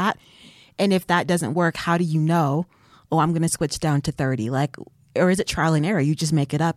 that. And if that doesn't work, how do you know, oh, I'm going to switch down to 30? Like, or is it trial and error? You just make it up